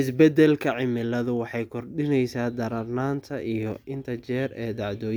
Isbeddelka cimiladu waxay kordhinaysaa darnaanta iyo inta jeer ee dhacdooyinka